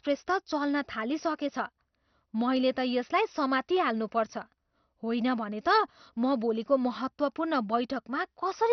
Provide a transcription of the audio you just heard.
Express त चल्न थालिसकेछ। मैले त यसलाई समातिहाल्नु पर्छ। होइन भने त म भोलिको महत्त्वपूर्ण बैठकमा कसरी